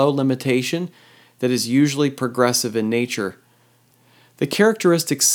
limitation that is usually progressive in nature. The characteristic